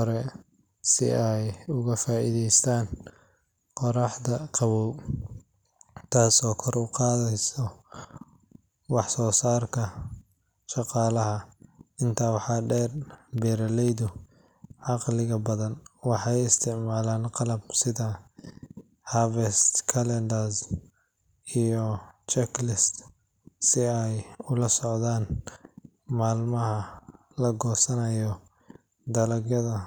hore si ay uga faa’iideystaan qorraxda qaboow, taas oo kor u qaadda wax-soo-saarka shaqaalaha. Intaa waxaa dheer, beeraleyda caqliga badan waxay isticmaalaan qalab sida harvest calendars iyo checklists si ay ula socdaan maalmaha la goosanayo dalagyo.